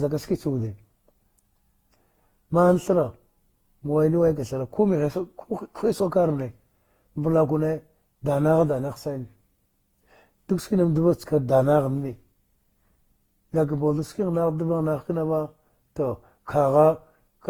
zaka ski cha wude man thra ma waidu wai ka thra kumghe ku ha isk kar karne mblakune danagha danagh sane dag skina mdva chka danghane ngaka mbaldu skigh nagh dvagh nagh knava tu kagha